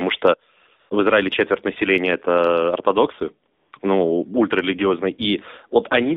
что в Израиле четверть населения это ортодоксы, ну, ультрарелигиозные, и вот они... С